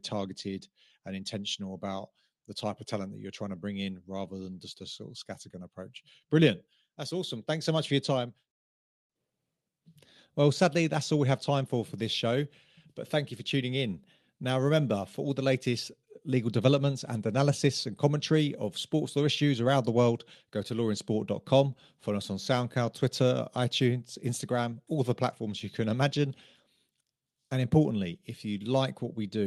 targeted and intentional about the type of talent that you're trying to bring in rather than just a sort of scattergun approach. Brilliant. That's awesome. Thanks so much for your time. Well, sadly, that's all we have time for for this show, but thank you for tuning in. Now, remember, for all the latest legal developments and analysis and commentary of sports law issues around the world, go to lawinsport.com. Follow us on SoundCloud, Twitter, iTunes, Instagram, all the platforms you can imagine. And importantly, if you like what we do,